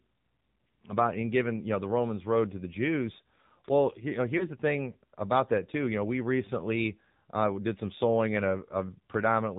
about in giving you know the romans road to the jews well you know here's the thing about that too you know we recently uh, did some sewing in a, a predominantly